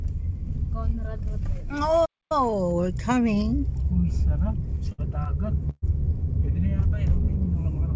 Conrad Hotel. Oh, we're coming. Ang sarap. Sa dagat. Pwede na yata yun. Pwede na mga